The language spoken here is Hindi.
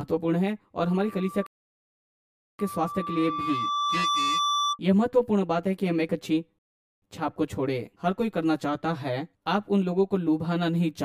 महत्वपूर्ण है और हमारी कलिसिया के स्वास्थ्य के लिए भी क्योंकि यह महत्वपूर्ण बात है कि हम एक अच्छी छाप को छोड़े हर कोई करना चाहता है आप उन लोगों को लुभाना नहीं